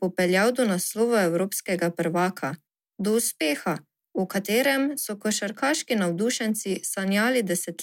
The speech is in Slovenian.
popeljal do naslova evropskega prvaka, do uspeha, o katerem so košarkarski navdušenci sanjali